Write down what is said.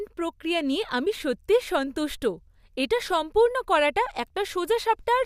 প্রক্রিয়া নিয়ে আমি সত্যিই সন্তুষ্ট। এটা সম্পূর্ণ করাটা একটা সোজা সাপটা আর